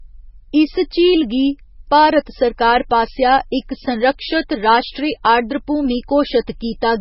इस झील गी भारत सरकार पासेआ इक संरक्षत राश्ट्री आर्द्रभूमि घोशत कीता